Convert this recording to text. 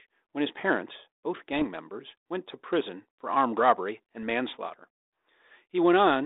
when his parents, both gang members, went to prison for armed robbery and manslaughter. He went on